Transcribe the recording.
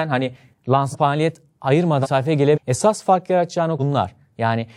hani lansmana maliyet ayırmadan sayfaya gelebiliyor esas fark yaratacağı bunlar. Yani